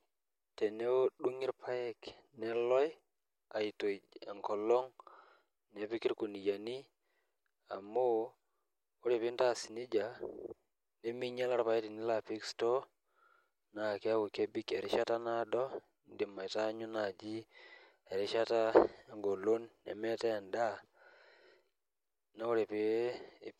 tenedung'i irpaek neloi aitoij irkuniyiani amu kore pee intaas nejia nemeinyiala irpaek tenilo apik stoo naa kebik naa keidim aitaanyu erishat naaji engolon nemeeitai endaa naa ore pee